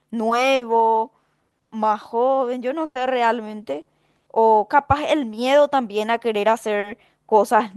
nuevo, más joven, yo no sé realmente. O capaz el miedo también a querer hacer cosas